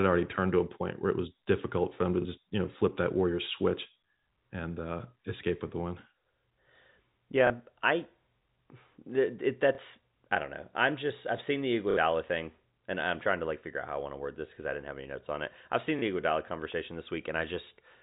had already turned to a point where it was difficult for them to just you know flip that Warriors switch and uh, escape with the win. Yeah, I it, that's I don't know. I'm just I've seen the Iguodala thing, and I'm trying to like figure out how I want to word this because I didn't have any notes on it. I've seen the Iguodala conversation this week, and I just